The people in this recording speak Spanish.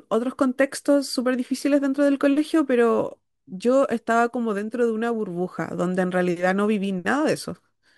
otros contextos súper difíciles dentro del colegio, pero yo estaba como dentro de una burbuja donde en realidad no viví nada de eso.